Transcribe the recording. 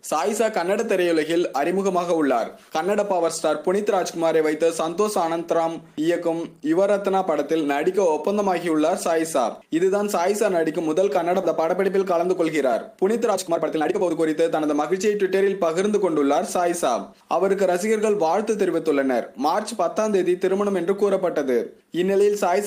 சாய்சா கன்னட திரையுலகில் அறிமுகமாக உள்ளார் கன்னட பவர் ஸ்டார் புனித் ராஜ்குமாரை வைத்த சந்தோஷ் ஆனந்த்ராம் இயக்கும் யுவரத்னா படத்தில் நடிக்க ஒப்பந்தமாகியுள்ளார் சாய்சா இதுதான் சாய்சா நடிக்கும் முதல் கன்னட அந்த படப்பிடிப்பில் கலந்து கொள்கிறார் புனித் ராஜ்குமார் படத்தில் நடிக்க போவது குறித்து தனது மகிழ்ச்சியை ட்விட்டரில் பகிர்ந்து கொண்டுள்ளார் சாய்சா அவருக்கு ரசிகர்கள் வாழ்த்து தெரிவித்துள்ளனர் மார்ச் பத்தாம் தேதி திருமணம் என்று கூறப்பட்டது இந்நிலையில் சாய்சா